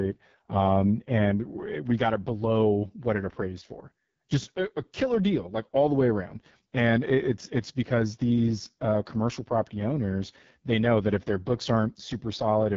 rate um and we got it below what it appraised for just a, a killer deal like all the way around and it's it's because these uh, commercial property owners they know that if their books aren't super solid,